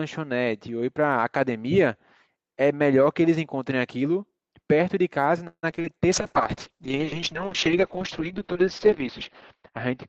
lanchonete, ou ir para academia, é melhor que eles encontrem aquilo perto de casa, naquele terça parte. E aí a gente não chega construindo todos esses serviços. A gente